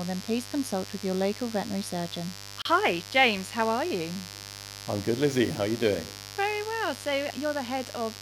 then please consult with your local veterinary surgeon. Hi, James, how are you? I'm good, Lizzie. How are you doing? Very well. So, you're the head of